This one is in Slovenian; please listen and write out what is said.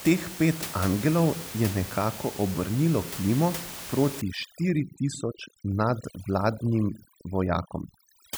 Teh pet angelov je nekako obrnilo plimo proti štiri tisoč nadvladnim vojakom.